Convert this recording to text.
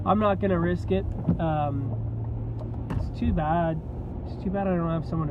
I'm not going to risk it. Um, it's too bad. It's too bad I don't have someone